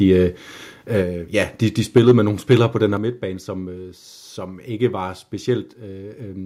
de... Øh, øh ja, de, de spillede med nogle spillere på den her midtbane, som, øh, som ikke var specielt øh, øh,